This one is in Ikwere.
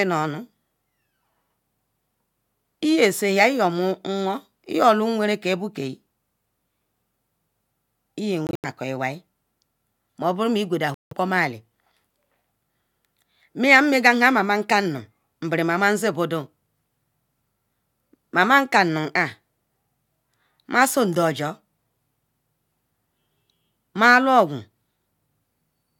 onu iyo soya iyo munwon iyo olu nweren ke iya wen iwai oborma igudon mkpoma neli mi yan nmenga nhan mama ka num nga ma ma zon bodon mama can nu an ma so ndebado ma luogun